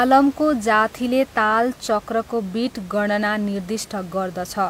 तालमको जाथीले ताल चक्रको बिट गणना निर्दिष्ट गर्दछ।